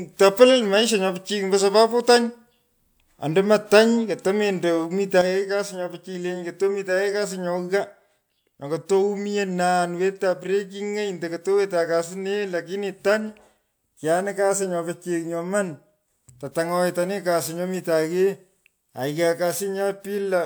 tupilil maisha nyo pichiy ombo sababu tany ondomo tony ketomendo omita yighee kasi nyo pichiy lenyi. kotomitan yighee kasi nyo ghaa. Nyo koto omionan. wetan ando kotowetan lasi nee. lakini tany keghanini kasi nyo pichiy nyomoni. kotony’oit ani kasi nyomitan yighee aa yighan kasinyan pila